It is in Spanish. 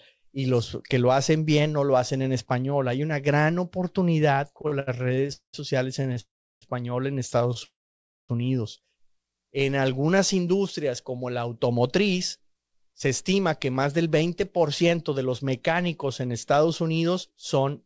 y los que lo hacen bien no lo hacen en español. Hay una gran oportunidad con las redes sociales en español en Estados Unidos. En algunas industrias como la automotriz, se estima que más del 20% de los mecánicos en Estados Unidos son